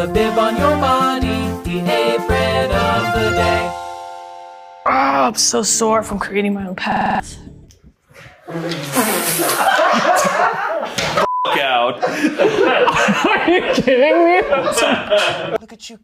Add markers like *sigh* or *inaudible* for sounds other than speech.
a bib on your body, the A of the day. Oh, I'm so sore from creating my own path. out. *laughs* Are you kidding me? Look at you